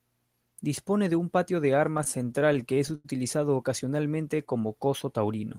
Dispone de un patio de armas central, que es utilizado ocasionalmente como coso taurino.